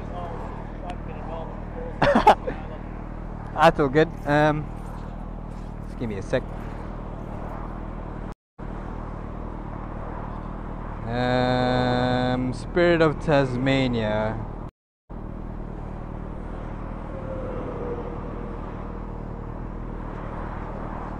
That's all good. Um, just give me a sec. Um, Spirit of Tasmania.